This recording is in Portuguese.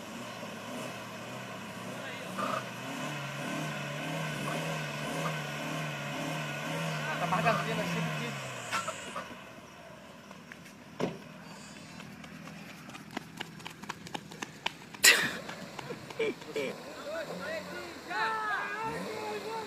Tá mais gasolina, chega